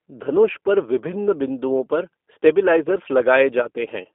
धनुष पर विभिन्न बिँदुओं पर स्टेबिलाइज़ेर्स लगाए जाते हैं।